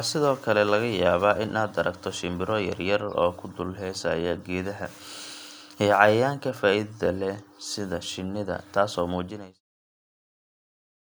sidoo kale laga yabaa in aad aragto shimbiro yaryar oo ku dul hesaaya gedaha iyo cayayanka faidada leh sida shinnida ,taaso mujineysa in degankaaasi uu